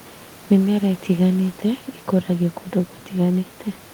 Mĩmera ĩtiganĩte ĩkũragio kũndũ gũtiganĩte